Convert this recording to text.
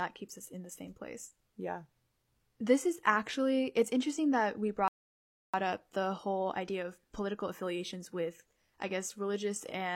that keeps us in the same place. Yeah. This is actually, it's interesting that we brought up the whole idea of political affiliations with, I guess, religious